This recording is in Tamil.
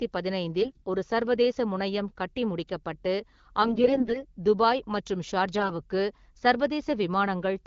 பதினைந்தில் ஒரு சர்வதேச முனையம் கட்டி முடிக்கப்பட்டு, அங்கிருந்து துபாய் மற்றும் ஷார்ஜாவுக்கு சர்வதேச விமானங்கள்